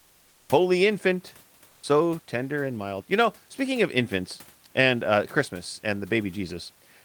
holy infant, so tender and mild. You know, speaking of infants and uh, Christmas and the baby Jesus,